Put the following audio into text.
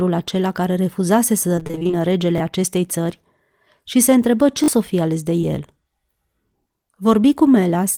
acela care refuzase să devină regele acestei țări și se întrebă ce s-o fi ales de el. Vorbi cu Melas